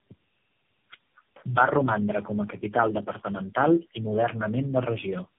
Va romandre com a capital departamental i modernament de regió.